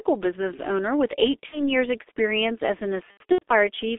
business owner with 18 years' experience as an assistant fire chief